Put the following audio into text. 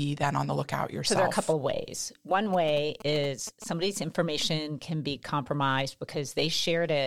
then on the lookout yourself? So there are a couple ways. One way is somebody's information can be compromised because they shared it